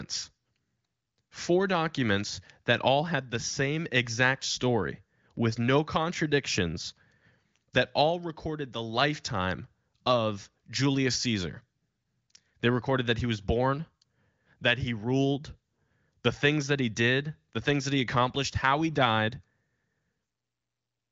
four documents that all had the same exact story with no contradictions, that all recorded the lifetime of Julius Caesar. They recorded that he was born, that he ruled, the things that he did, the things that he accomplished, how he died.